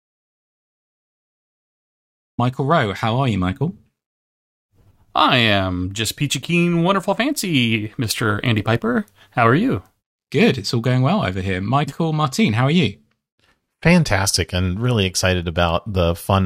Michael Rowe. How are you, Michael? I am just peachy keen, wonderful fancy, Mr. Andy Piper. How are you? Good. It's all going well over here. Michael Martin, how are you? Fantastic and really excited about the fun